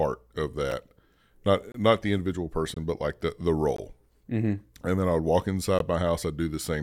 part of that. Not not the individual person, but like the the role. Mm-hmm. And then I would walk inside my house. I'd do the same